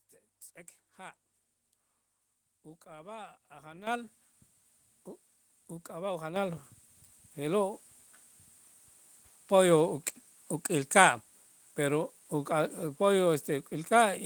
tz'eek ja' uk'ab'a' a' janal u- uk'ab'a' ujanal je'lo' pollo uk'ilka' pero uka' pollo este k'ilka'